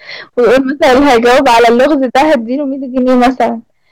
ويقول مثلا هجاوب على اللغز ده هديله 100 جنيه مثلا